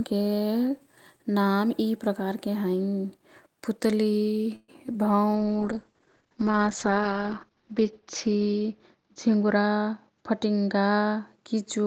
नाम यी प्रकारके हैं। पुतली, भौंण, मासा, बिच्छी, झिंगुरा, फटिन्गा, किचुवा,